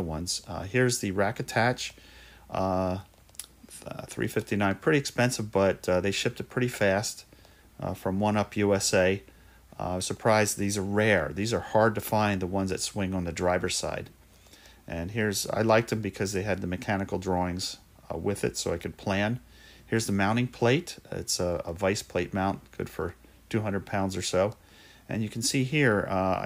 ones. Uh, here's the Rakattach, uh, 359 pretty expensive, but they shipped it pretty fast from 1Up USA was uh, surprised these are rare. These are hard to find, the ones that swing on the driver's side. And here's, I liked them because they had the mechanical drawings uh, with it so I could plan. Here's the mounting plate. It's a, a vice plate mount, good for 200 pounds or so. And you can see here, uh, I